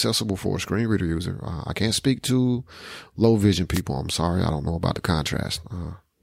accessible for a screen reader user. Uh, I can't speak to low vision people. I'm sorry. I don't know about the contrast. Uh,